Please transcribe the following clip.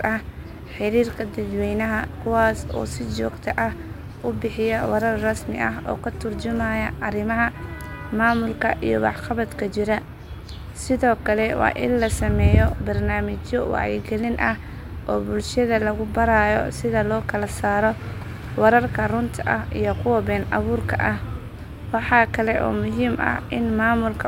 ah xiriirka dadweynaha kuwaas oo si joogto ah u bixiya warar rasmi ah oo ka turjumaya arrimaha maamulka iyo waxqabadka jira. Sidoo kale waa in la sameeyo barnaamijyo wacyigelin ah oo bulshada lagu barayo sida loo kala saaro wararka runta ah iyo kuwa been abuurka ah. Waxaa kale oo muhiim ah in maamulka